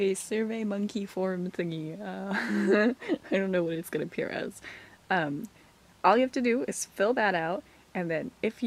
a SurveyMonkey form thingy. Uh, I don't know what it's going to appear as. Um, all you have to do is fill that out, and then if